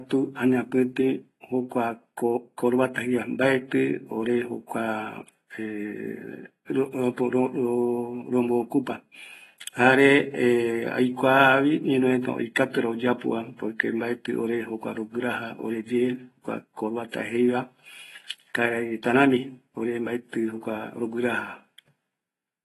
añapɨti jokua corbata jeiva, maeti ore jokua ore rombo ocupa, jare aikuavi irureta oikatura oyapo, maetɨ ore jokua roguiraja ereye, kua corbata jeiva karaireta rami, ore mbaetɨ roguiraja